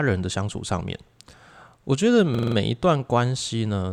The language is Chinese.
人的相处上面。我觉得每一段关系呢，